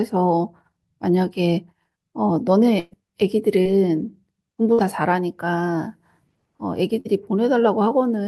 그래서 만약에 어 너네 애기들은 공부 다 잘하니까 어 애기들이 보내달라고 하고는